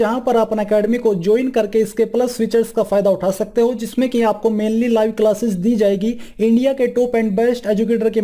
जहां पर आप अन अकेडमी को ज्वाइन करके इसके प्लस फीचर्स का फायदा उठा सकते हो जिसमें कि आपको मेनली डेली लाइव क्लासेस दी जाएगी इंडिया के टॉप एंड बेस्ट एजुकेटर के